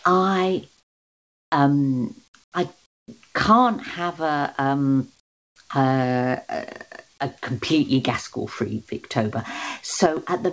I um, I can't have a, um, a, a completely Gaskell free Victober. So at the